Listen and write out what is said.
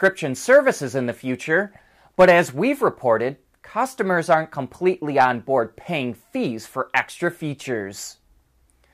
subscription services in the future, but as we've reported, customers aren't completely on board paying fees for extra features.